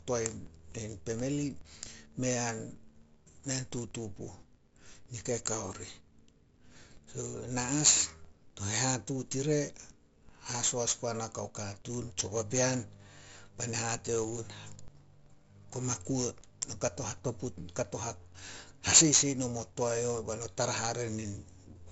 toae in pemeli, mei an- mei an tutu puh. Nika kao rih. Na as, o hehatuut ire haso as guana kao katuun tsio papean bai na hate ogun, koma kuo, no kato hatoput hasesei nomo toae o, bai no tara hare nin,